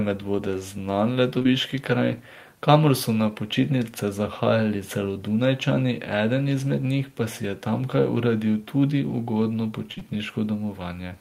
Medvode znan letoviški kraj, kamor so na počitnice zahajali celo Dunajčani, eden izmed njih pa si je tamkaj uredil tudi ugodno počitniško domovanje.